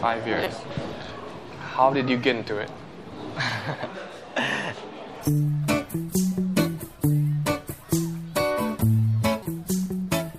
Five years. Yeah. How did you get into it?